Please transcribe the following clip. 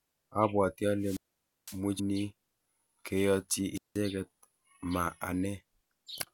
abwati ale muchini keyotyi icheket ma ane